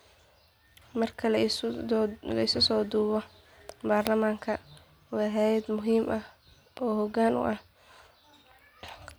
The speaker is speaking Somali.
marka la isku soo duubo baarlamaanka waa hay’ad muhiim ah oo hoggaan u ah